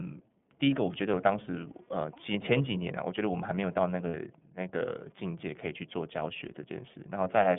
们第一个，我觉得我当时呃前前几年啊，我觉得我们还没有到那个那个境界可以去做教学这件事。然后再来